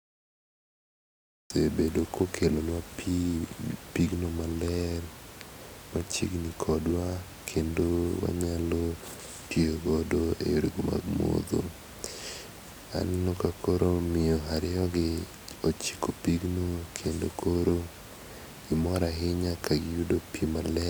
osebedo ka okelo nwa pi, pigno maler, ma chiegni kodwa kendo wanyalo tiyo godo e yore go mag modho. Aneno ka koro miyo ariyo gi ochiko pigno kendo koro gi mor ahinya ka giyudo pi maler,